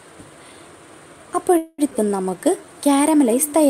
അപ്പോഴത്തേക്കും നമുക്ക് ക്യാരമലൈസ്